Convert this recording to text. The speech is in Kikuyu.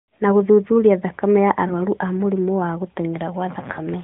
na gũthuthuria thakame ya arũaru a mũrimũ wa gũtenyera gwa thakame.